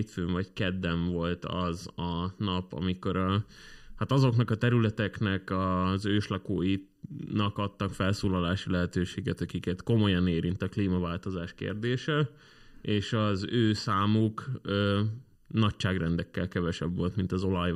hétfőn vagy kedden volt az a nap, amikor a, hát azoknak a területeknek az őslakóit nak adtak felszólalási lehetőséget, akiket komolyan érint a klímaváltozás kérdése, és az ő számuk ö, nagyságrendekkel kevesebb volt, mint az